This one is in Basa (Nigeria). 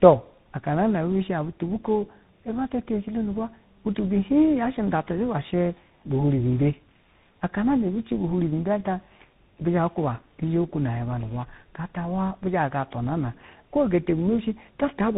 Toh okana nana ibi shi un butu buko ba ta tiyejilo no vwa, iyi huin nu da ti ziba shi bi gurumbe, akanana ibice bi hurumba ata ga atawa bepe shi